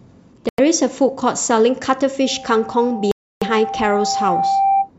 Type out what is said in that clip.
There IS A Food Court Selling Cuttlefish Kang Kong behind Karel's House